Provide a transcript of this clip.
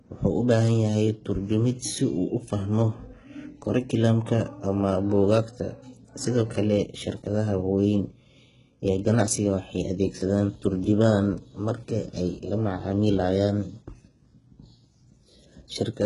wuxuu u baahan yahay turjumid si uu u fahmo curriculum ka ama buugaagta. Sidoo kale, shirkadaha waaweyn ee ganacsiga waxay adeegsadaan turjubaan marka ay la macaamilayaan shirkado